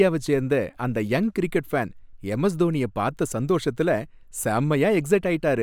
சேர்ந்த அந்த young cricket fan, M S. தோனியைப் பாத்த சந்தோஷத்துல செம்மைய எக்சைட் ஆயிட்டாரு.